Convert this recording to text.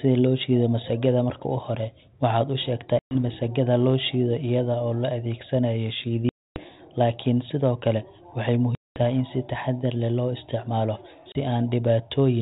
sida loo shiido masaggada, marka hore waxaad u sheegtaa masaggada la shiido iyada oo la adeegsanayo shiidiye, laakiin sidoo kale waxay muhiim tahay in si taxadar leh loo isticmaalo, si aan u dhibaatooyin